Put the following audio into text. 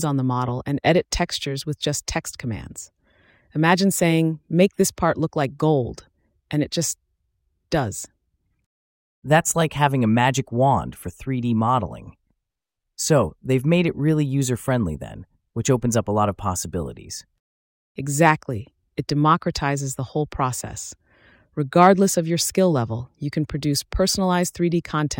on the model and edit textures with just text commands. Imagine saying, Make this part look like gold, and it just does. That's like having a magic wand for 3D modeling. So, they've made it really user friendly then, which opens up a lot of possibilities. Exactly. It democratizes the whole process. Regardless of your skill level, you can produce personalized 3D content